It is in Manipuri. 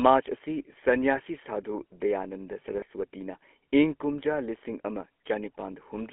ꯑꯁꯤ ꯁꯟꯌꯥꯁꯤ ꯁꯥꯙꯨ ꯗꯌꯥꯅꯟꯗ ꯁꯔꯁꯋꯇꯤꯅ ꯏꯪ ꯀꯨꯝꯖꯥ ꯂꯤꯁꯤꯡ ꯑꯃ ꯆꯅꯤꯄꯥꯟ ꯍꯨꯝꯗ꯭ꯔꯥ